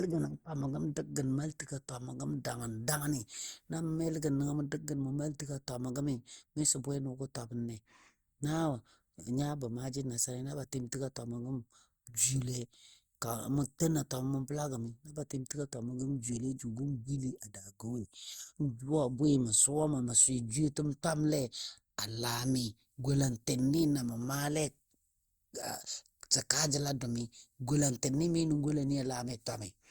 gən a twamɔ gəm dəgən mal tanɔ twamo gəm dangən dangəni, nan mel gən nəngɔ mʊ dəgən mʊ mal tənɔ a twamɔ gəmi miso bwenʊgɔ twabəne. Na nyabɔ maaji nasanai na ba tɨm təgɔ twamɔ gəm jwiyellei kanga mʊ tena twamɔ mɔ bəla gəmi na ba tɨm təgo twamɔ gəm jwiyele jʊgɔ bwili a daagɔ woi. Jʊ a bwɨ ma suwa mə mə swɨ jwiyetəm twamle a la mi golantini na mə maale sə kaa jəl a dou mi, golantini mi nən nʊni a lami twami.